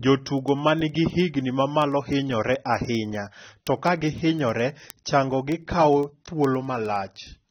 Jotugo manigi higni mamalo hinyore ahinya, to kagi hinyore chango gi kawo thuol malach.